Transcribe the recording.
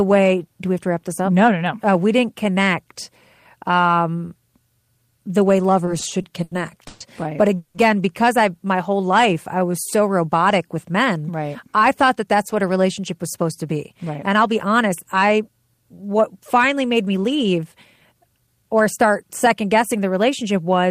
way. Do we have to wrap this up? No, no, no. Uh, we didn't connect um, the way lovers should connect. Right. But again, because I my whole life I was so robotic with men, right. I thought that that's what a relationship was supposed to be. Right. And I'll be honest, I what finally made me leave or start second guessing the relationship was